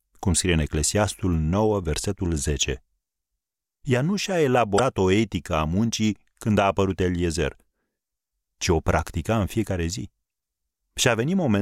cum scrie în Eclesiastul 9, versetul 10. Ea nu și-a elaborat o etică a muncii când a apărut Eliezer, ci o practica în fiecare zi. Și a venit momentul